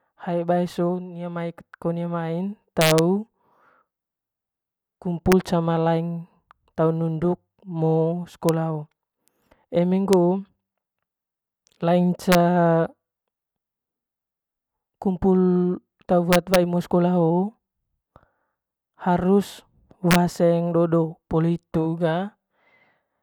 Hae bae soo nia mai kot nia mai tau lumpul cama laing tau nunduk ngo skola hoo eme ngoo laing ca kumpul tau wuat wwai ngo skola hoo harus wa seng do- do poli hitu ga